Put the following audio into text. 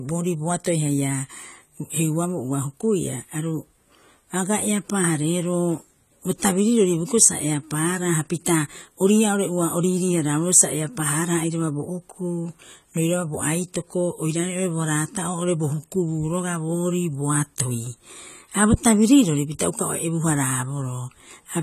boorii boatoi haia heuaabo ua hukuia, aga eapaa- hareeroo. Bo tabirirori boikiro sa eapaaraa hapita ori ii'aa ua o riirii- haraaboroo sa eapaa- haaraha airaba bo okuu, roiraba bo aitoko oiraarei oo'ore bo raata'oo oo'ore bo hukubuu roga'a boorii boatoi. Ha bo tabirirori pita uka o ebu- haraaboroo,